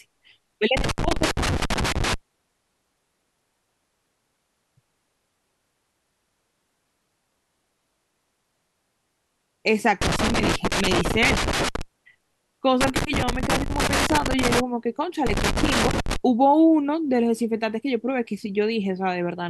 Huelen el bote. pues. Exacto, así me dije, me dice él. Cosa que yo me quedo así como pensando, yo digo como que, cónchale, qué chimbo. Hubo uno de los desinfectantes que yo probé que sí yo dije, o sea, de verdad